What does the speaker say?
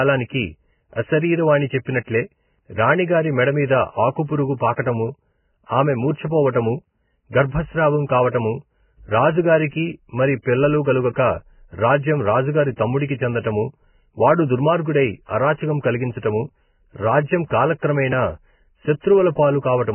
కొద్దికాలానికి అశరీరవాణి చెప్పినట్లే, రాణిగారి మెడమీద ఆకుపురుగు పాకటము ఆమె మూర్చపోవటము, గర్భ స్రావం కావటము, రాజుగారికి, మరి పిల్లలు కలగక రాజ్యం రాజుగారి తమ్ముడికి చెందటము, వాడు దుర్మార్గుడై, అరాచకం కలిగించటము, రాజ్యం కాలక్రమేన శత్రువుల పాలు కావటము